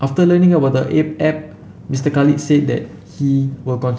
after learning about the app Mister Khalid said that he will consider